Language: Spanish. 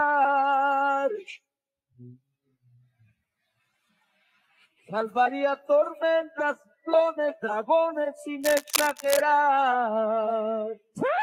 encontrar. Salvaría tormentas, clones, dragones sin exagerar.